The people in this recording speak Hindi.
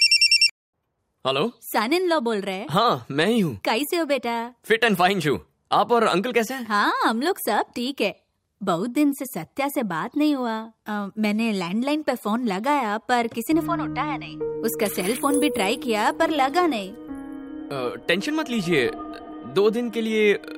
हेलो सन इन लॉ बोल रहे हैं हाँ मैं ही हूँ कैसे हो बेटा फिट एंड फाइन शू आप और अंकल कैसे हैं हाँ हम लोग सब ठीक है बहुत दिन से सत्या से बात नहीं हुआ आ, मैंने लैंडलाइन पे फोन लगाया पर किसी ने फोन उठाया नहीं उसका सेल फोन भी ट्राई किया पर लगा नहीं आ, टेंशन मत लीजिए दो दिन के लिए